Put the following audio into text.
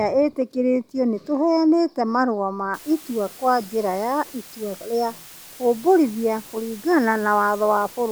itikiritio, nĩ tũheanĩtĩ marũa ma itua kwa njĩra ya itua rĩa kũmbũrithia kũringana na watho wa bũrũri.